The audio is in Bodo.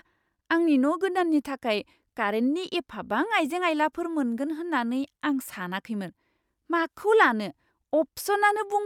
आंनि न' गोदान्नि थाखाय कारेन्टनि एफाबां आइजें आइलाफोर मोनगोन होन्नानै आं सानखैमोन, माखौ लानो, अपसनआनो